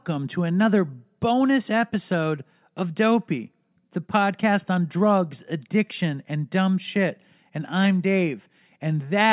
to another bonus episode of Dopey the podcast on drugs, addiction, and dumb shit. And I'm Dave. And that